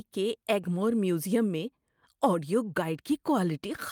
کے Egmore museum audio guide گائیڈ کی کوالٹی